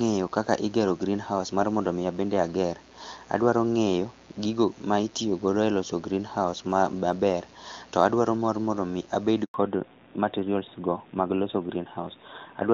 kaka igero green house mar mondomi abende ager, adwarong'eyo gigo maitiyogodo e loso green house maber to adwaro mondo mi abed kod materials go mag loso green house, adwaro